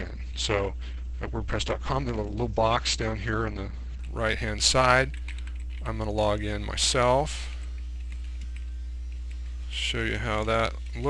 in. So at WordPress.com, the little, little box down here on the right-hand side, I'm going to log in myself show you how that